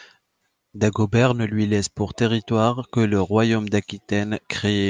Dagobert ne lui laisse pour territoire que le royaume d'Aquitaine, créé